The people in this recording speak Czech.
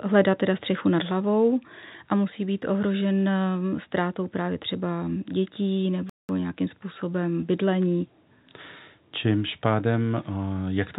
hledat teda střechu nad hlavou a musí být ohrožen eh, ztrátou právě třeba dětí nebo nějakým způsobem bydlení. Čímž pádem, eh, jak